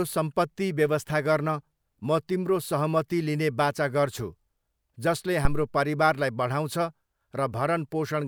सम्पत्ति व्यवस्था गर्न, म तिम्रो सहमति लिने वाचा गर्छु, जसले हाम्रो परिवारलाई बढाउँछ र भरणपोषण